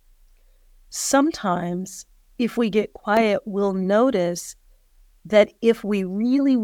Sometimes, if we get quiet, we'll notice that if we really